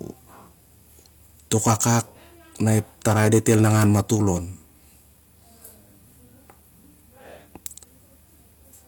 tok akak na ep tarai dit el nangan matol on